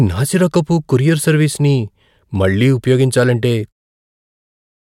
నాసిరకపు courier సర్వీస్ని మళ్ళీ ఉపయోగించాలంటే కొంచెం భయంగా ఉంది.